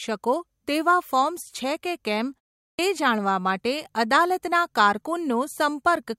શકો તેવા ફોર્મ્સ છે કે કેમ તે જાણવા માટે અદાલતના કારકુનનો સંપર્ક